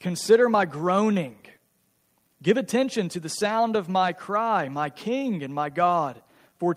Consider my groaning. Give attention to the sound of my cry, my King and my God, for